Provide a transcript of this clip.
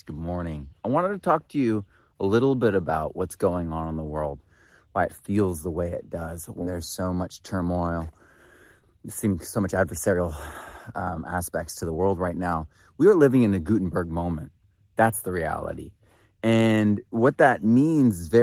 Good morning. I wanted to talk to you a little bit about what's going on in the world, why it feels the way it does, why there's so much turmoil, seeming so much adversarial um, aspects to the world right now. We are living in a Gutenberg moment. That's the reality. And what that means,